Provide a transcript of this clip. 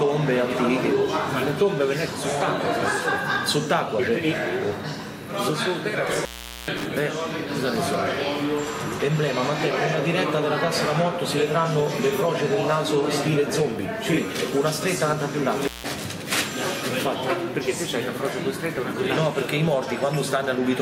tombe antiche. Le tombe a Venezia sott'acqua. Sott'acqua Cioè. Eh, sono solo Beh, scusa adesso. Eh, emblema, ma te, nella diretta della cassa da morto si vedranno le croce del naso stile zombie, Sì, una stretta tanta più rapida. Infatti, perché tu c'hai una croce più stretta una più No, perché i morti quando stanno all'ubitorio